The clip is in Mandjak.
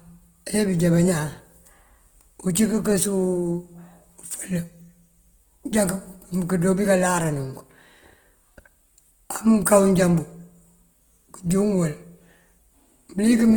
Ebunjá bañaan uncí kënkësu fëlan ujá bí këndoo bí kanláara bunk awunká unjanbu këjúŋ wël. Mëlik mí